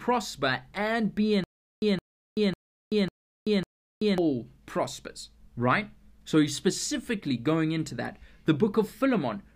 prosper and be in soul prospers." Right. So he's specifically going into that. The book of Philemon,